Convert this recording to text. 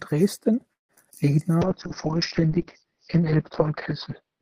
Dresden liegt nahezu vollständig im Elbtalkessel.